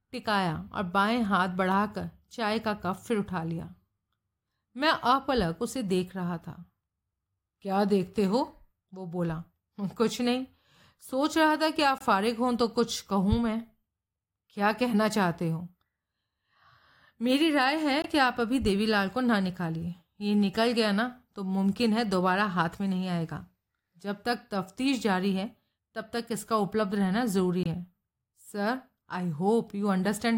टिकाया और बाएं हाथ बढ़ाकर चाय का कप फिर उठा लिया मैं अपलक उसे देख रहा था क्या देखते हो वो बोला कुछ नहीं सोच रहा था कि आप फारिग हों तो कुछ कहूँ मैं क्या कहना चाहते हो मेरी राय है कि आप अभी देवीलाल को ना निकालिए ये निकल गया ना तो मुमकिन है दोबारा हाथ में नहीं आएगा जब तक तफ्तीश जारी है तब तक इसका उपलब्ध रहना ज़रूरी है sir I hope you understand